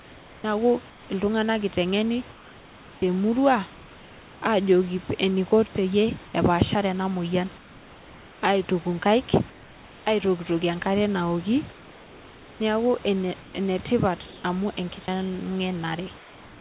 , niaku iltunganak itengeni temurua ajoki eniko peyie epaashare enamoyian aituku nkaik , aitokitokie enkare naoki niaku enetipat amu enkitengenare.